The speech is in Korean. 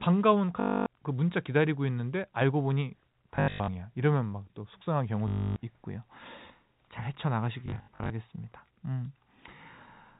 반가운 카, 그 문자 기다리고 있는데 알고 보니 단체방이야. 이러면 막 또 속상한 경우들도 있고요. 잘 헤쳐나가시길 바라겠습니다. 음.